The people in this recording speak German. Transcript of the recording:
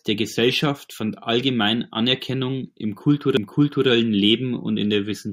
der Gesellschaft fand allgemein Anerkennung im kulturellen Leben und in der